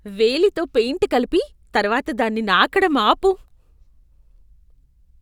వేలితో పెయింట్ కలిపి, తర్వాత దాన్ని నాకడం ఆపు.